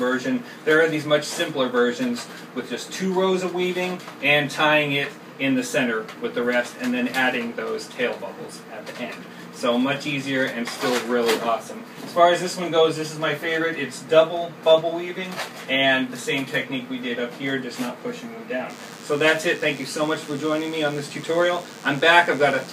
version, there are these much simpler versions with just two rows of weaving and tying it in the center with the rest, and then adding those tail bubbles at the end. So much easier and still really awesome. As far as this one goes, this is my favorite. It's double bubble weaving and the same technique we did up here, just not pushing them down. So that's it. Thank you so much for joining me on this tutorial. I'm back. I've got a